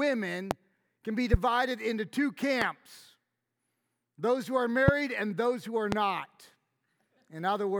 women can be divided into two camps those who are married and those who are not. In other